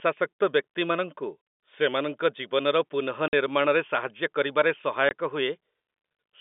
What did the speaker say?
ନିଶାସକ୍ତ ବ୍ୟକ୍ତିମାନଙ୍କୁ ସେମାନଙ୍କ ଜୀବନର ପୁନଃନିର୍ମାଣରେ ସାହାଯ୍ୟ କରିବାରେ ସହାୟକ ହୁଏ,